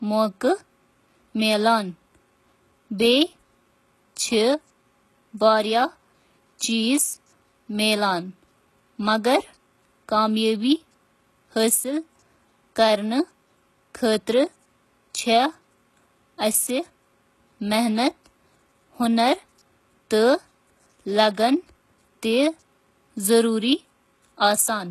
فٲصلہٕ کرنہٕ خٲطرٕ پنُن گٹ احساس استعمال کران۔